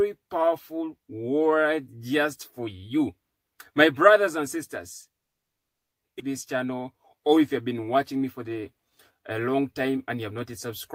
powerful word just for you. My brothers and sisters, this channel or if you have been watching me for the, a long time and you have not yet subscribed